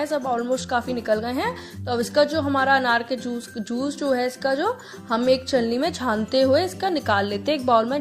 हैं सब ऑलमोस्ट काफ़ी निकल गए हैं तो अब इसका जो हमारा अनार के जूस जूस जो है इसका जो हम एक चलनी में छानते हुए इसका निकाल लेते हैं एक बाउल में